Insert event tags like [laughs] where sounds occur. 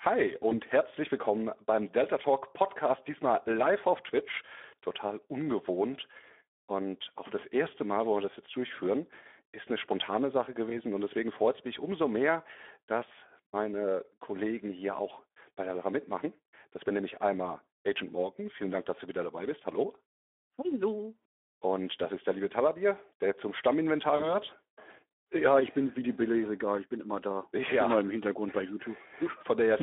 Hi und herzlich willkommen beim Delta Talk Podcast, diesmal live auf Twitch. Total ungewohnt. Und auch das erste Mal, wo wir das jetzt durchführen, ist eine spontane Sache gewesen. Und deswegen freut es mich umso mehr, dass meine Kollegen hier auch bei der Sache mitmachen. Das bin nämlich einmal Agent Morgan. Vielen Dank, dass du wieder dabei bist. Hallo. Hallo. Und das ist der liebe Taladir, der zum Stamminventar gehört. Ja, ich bin wie die Billigregal, ich bin immer da. Ja. Immer im Hintergrund bei YouTube. [laughs] Von der ersten